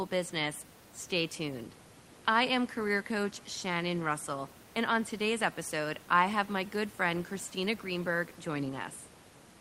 business, stay tuned. I am career coach Shannon Russell, and on today's episode, I have my good friend Christina Greenberg joining us.